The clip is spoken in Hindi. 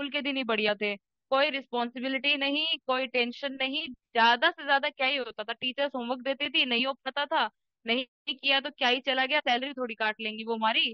के दिन ही बढ़िया थे कोई रिस्पॉन्सिबिलिटी नहीं कोई टेंशन नहीं ज्यादा से ज्यादा क्या ही होता था टीचर्स होमवर्क देती थी नहीं हो पाता था नहीं किया तो क्या ही चला गया सैलरी थोड़ी काट लेंगी वो हमारी